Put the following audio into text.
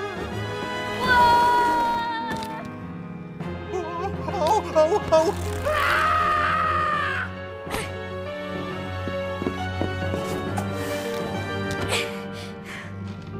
Ah! oh, oh, oh. oh.